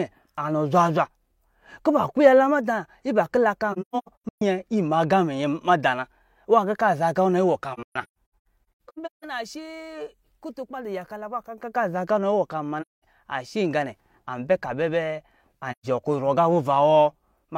anɔ zwazwa. Ba kwayala mada iba kɔ laka nɔ minyɛ ima aga minyɛ mada na wa kɔ aza aga wɔ na kan me na kɔ mba gane ase kutu kɔ ba du yakala kɔ aga za nna wɔ na ɔka nmana ase nga nɛ ambɛ ka bɛ bɛ anɔɔɔ kɔ zɔrɔ aga vuva wɔ.